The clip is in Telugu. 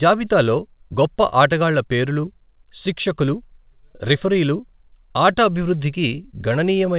జాబితాలో గొప్ప ఆటగాళ్ల పేరులు, శిక్షకులు, రిఫరీలు, ఆట అభివృద్ధికి గణనీయమైన